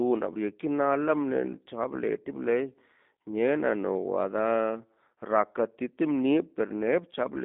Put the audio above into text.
runna biakinala biatu lei niena no wada rakata mie perne chab